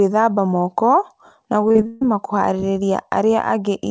gwĩthamba moko na gwĩthema kũharĩria andũ arĩa angĩ